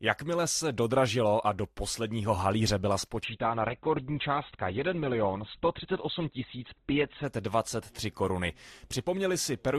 Jakmile se dodražilo a do posledního halíře byla spočítána rekordní částka 1 milion 138 523 koruny, připomněli si